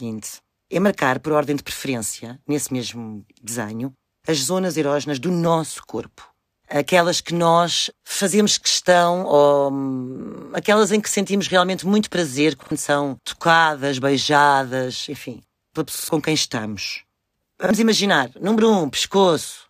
seguinte: é marcar por ordem de preferência, nesse mesmo desenho, as zonas erógenas do nosso corpo. Aquelas que nós fazemos questão, ou hum, aquelas em que sentimos realmente muito prazer quando são tocadas, beijadas, enfim pela pessoa com quem estamos. Vamos imaginar, número um, pescoço.